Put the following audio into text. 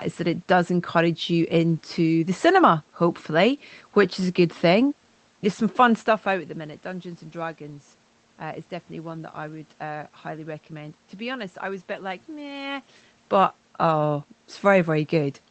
is that it does encourage you into the cinema, hopefully, which is a good thing. There's some fun stuff out at the minute. Dungeons and Dragons uh, is definitely one that I would uh, highly recommend. To be honest, I was a bit like, meh, but oh, it's very, very good.